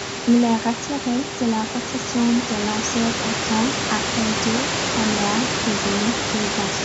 Il est retiré de la rotation de lanceurs partants après deux premières saisons désastreuses.